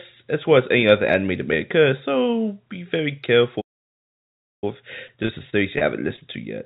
as well as any other anime that may occur, so be very careful if this is a series you haven't listened to yet.